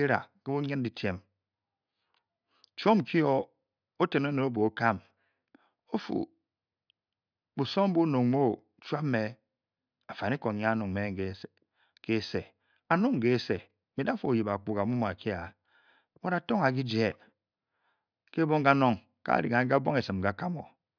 kiráa ke bunyn-didym, choum nki-o oten onedo-bekam-o ofu busong bú nung me-o chuap me afanekong nyi anung mé kése, anung kese mé ndafu a yip akpuga amú mú akia but atunia kijé kekong kenong kabuang esim ka kam-o,